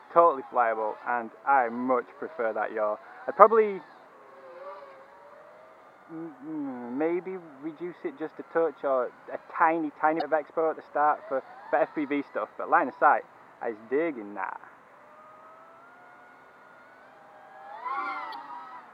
totally flyable and I much prefer that yaw. i probably maybe reduce it just a touch or a tiny, tiny bit of expo at the start for, for FPV stuff, but line of sight, I was digging that.